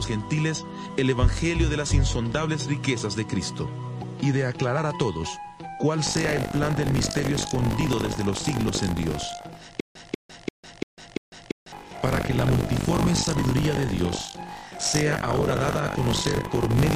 gentiles el Evangelio de las insondables riquezas de Cristo, y de aclarar a todos cuál sea el plan del misterio escondido desde los siglos en Dios, para que la multiforme sabiduría de Dios sea ahora dada a conocer por medio